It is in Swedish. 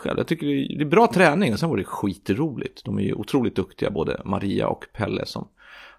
själv. Jag tycker det är bra träning och sen var det skitroligt. De är ju otroligt duktiga, både Maria och Pelle som